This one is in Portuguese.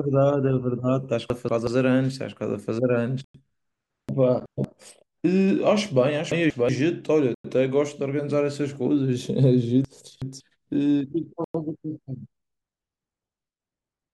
verdade, é verdade. Estás quase a fazer anos, estás quase a fazer anos. Opa. Eh, acho bem, acho bem. Agito, olha, até gosto de organizar essas coisas. Agito. Eh,